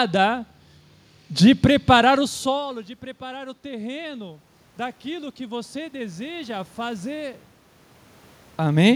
de preparar o solo, de preparar o terreno daquilo que você deseja fazer. Amém?